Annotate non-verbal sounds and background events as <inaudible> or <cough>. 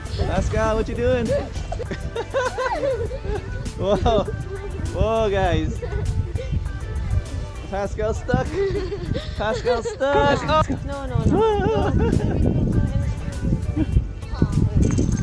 Pascal, what you doing? <laughs> Whoa. Whoa guys. Pascal stuck. Pascal stuck. Oh. <laughs> No, no, no. no. <laughs> <sighs>